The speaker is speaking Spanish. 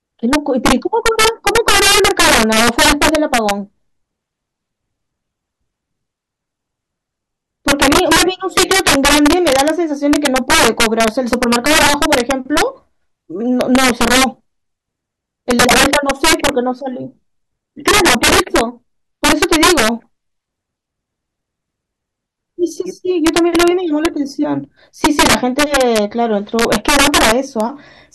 Qué loco. ¿Y pero ¿y cómo cobraba, cómo cobraba el Mercadona? ¿O fue después del apagón? Porque a mí, más bien un sitio tan grande me da la sensación de que no puede cobrar. O sea, el supermercado de abajo, por ejemplo, no, no cerró. El de la vuelta no sé porque no salió. Claro, por eso. Por eso te digo. Sí, sí, sí, yo también lo vi, me llamó la atención. Sí, sí, la gente, claro, entró. Es que da para eso, ¿ah? O